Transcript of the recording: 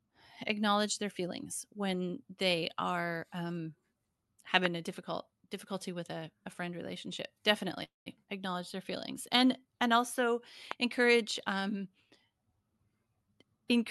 acknowledge their feelings when they are um, having a difficult difficulty with a, a friend relationship definitely acknowledge their feelings and and also encourage um